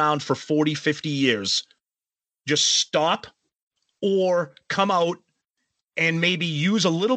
around for 40, 50 years just stop or come out and maybe use a little